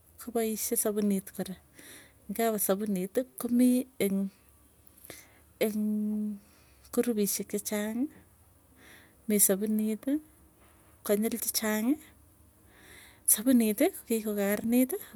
kopoisye sapunit kora, ingawa sapuniti komii eng eng groups chechang'ii. Mii sapuniti, konyil chechang'ii, sapuniti kikokarniti